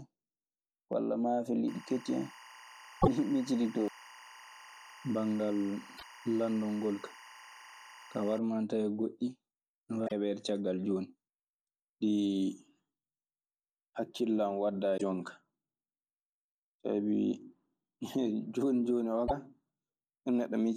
wala mafe liddi keci hen. ni micittitoni banngal lanndungol kaa. Kaa warmaa na tawee goɗɗi ne heɓeede caggal jooni. Ɗi hakkille am waddaani jooni ka sabi jooni jooni ɗi neɗɗo